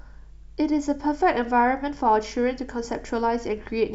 IT is A perfect environment for our children to conceptualise and create